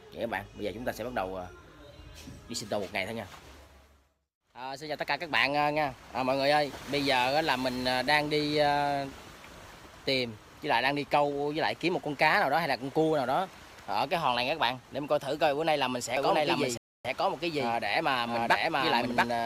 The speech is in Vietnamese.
vậy các bạn bây giờ chúng ta sẽ bắt đầu đi sinh tồn một ngày thôi nha à, xin chào tất cả các bạn à, nha à, mọi người ơi bây giờ là mình à, đang đi à, tìm với lại đang đi câu với lại kiếm một con cá nào đó hay là con cua nào đó ở cái hòn này các bạn để mình coi thử coi bữa nay là mình sẽ có một cái gì để mà mình bắt với lại mình